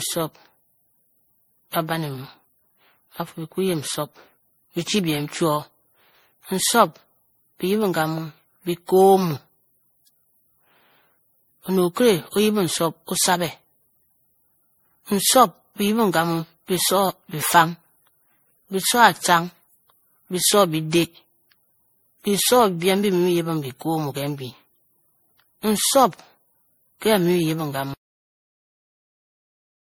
nsop ba ba- ne mu ba fu bi kwu yip nsop bi chi biem chwoo nsop bi yibing ga mu bi koo omu. oned okire o yibing gamu o sabe, nsop bi yibing gamu bi so bifang, bi so atcang bi so bide bi so biem bi mu yibing bi ko omu kenbyi, nsop nke bi mu bi yibing gamu chi